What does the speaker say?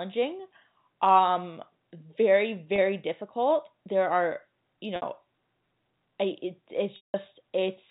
challenging um very, very difficult. There are, you know, I, it, it's just it's